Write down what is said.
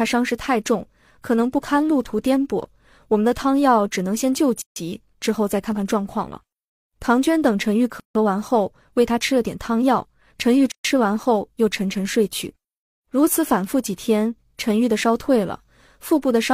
伤势太重，可能不堪路途颠簸。我们的汤药只能先救急，之后再看看状况了。唐娟等陈玉咳完后，喂他吃了点汤药。陈玉吃完后又沉沉睡去。如此反复几天，陈玉的烧退了，腹部的伤